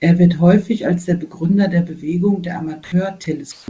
Er wird häufig als der Begründer der Bewegung der Amateur-Teleskopbauer